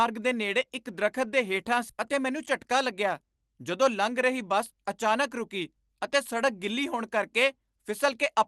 ਦੇ ਨੇੜੇ ਇੱਕ ਦਰੱਖਤ ਦੇ ਹੇਠਾਂ ਸੀ ਅਤੇ ਮੈਨੂੰ ਝਟਕਾ ਲੱਗਿਆ ਜਦੋਂ ਲੰਘ ਰਹੀ ਬੱਸ ਅਚਾਨਕ ਰੁਕੀ ਅਤੇ ਸੜਕ ਗਿੱਲੀ ਹੋਣ ਕਰਕੇ ਫਿਸਲ ਕੇ